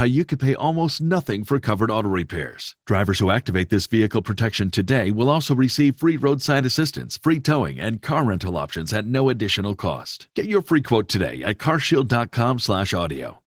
you could pay almost nothing for covered auto repairs. Drivers who activate this vehicle protection today will also receive free roadside assistance, free towing, and car rental options at no additional cost. Get your free quote today at carshield.com/audio.